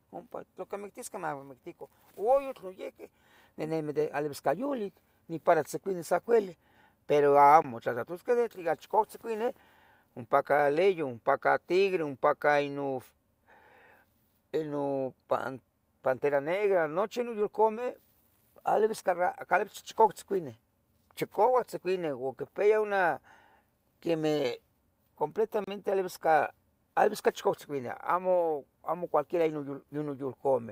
ompa, tla quimictisqueh maquimictican, ouyutl noihqui ninima tlailibisca yulic ni para tzicuinis acuili, pero amo, tla itlahtosqueh tle chicauac tzicuini ompacah leyun, ompacah tigre, ompaca ino, ino pan pantera negra, nuchi nun yulcameh tlalibisca ca tlalibis chicauac tzicuinih, chicauac tzicuinih, ua quipia una quemeh completamente tlalibisca tlalibisca chicauac tzicuinih, amo cualquier nun yulcameh,